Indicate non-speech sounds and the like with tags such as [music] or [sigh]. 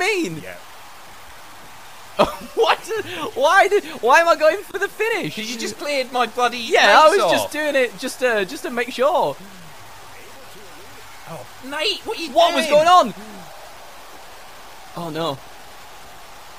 mean? Yeah. [laughs] what? Why did? Why am I going for the finish? You just cleared my bloody. Yeah, I was off. just doing it just to just to make sure. Oh, mate, what you? What doing? was going on? Oh no.